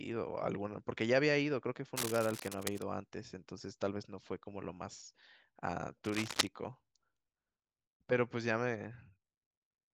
o a alguna, porque ya había ido, creo que fue un lugar al que no había ido antes, entonces tal vez no fue como lo más ah, turístico, pero pues ya me,